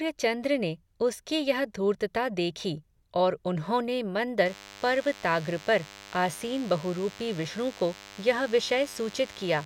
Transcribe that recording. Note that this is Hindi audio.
चंद्र ने, उसकी यह धूर्तता देखी, और उन्होने मंदर पर्वताग्र पर, आसीन बहुरूपी विष्णु को, यह विषय सूचित किया